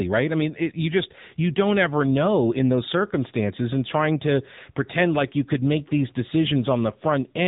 right? I mean, it, you just you don't ever know in those circumstances and trying to pretend like you could make these decisions decisions on the front